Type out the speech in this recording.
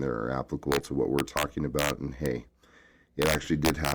there are applicable to what we're talking about. And hey, it actually did happen